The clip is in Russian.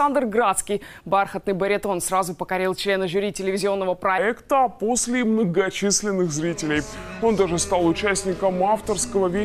Градский. Бархатный баритон сразу покорил члена жюри телевизионного проекта, а после и многочисленных зрителей. Он даже стал участником авторского